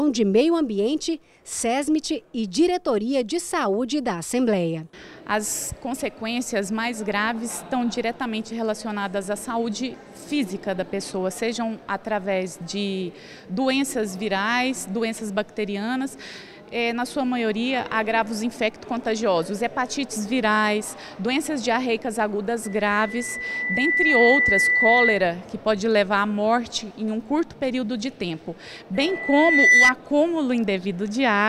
de Meio Ambiente, SESMIT e Diretoria de Saúde da Assembleia. As consequências mais graves estão diretamente relacionadas à saúde física da pessoa, sejam através de doenças virais, doenças bacterianas, é, na sua maioria, agravos infecto-contagiosos, hepatites virais, doenças diarreicas agudas graves, dentre outras, cólera, que pode levar à morte em um curto período de tempo, bem como o acúmulo indevido de água,